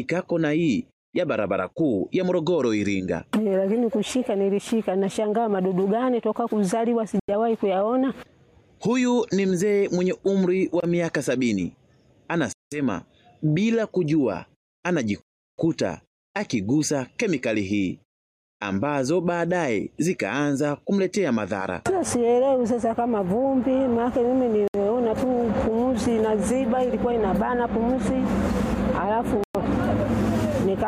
kona hii ya barabara kuu ya Morogoro Iringa. E, lakini kushika nilishika, nashangaa madudu gani toka kuzaliwa sijawahi kuyaona. Huyu ni mzee mwenye umri wa miaka sabini, anasema bila kujua anajikuta akigusa kemikali hii ambazo baadaye zikaanza kumletea madhara. Sasa sielewi sasa kama vumbi, maana mimi nimeona tu pumuzi inaziba, ilikuwa inabana pumuzi, alafu